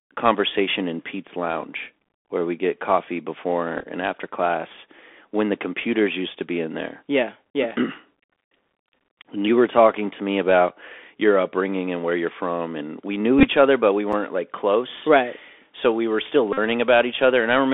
conversation in Pete's lounge where we get coffee before and after class when the computers used to be in there. Yeah, yeah. and you were talking to me about your upbringing and where you're from, and we knew each other, but we weren't like close. Right. So we were still learning about each other, and I remember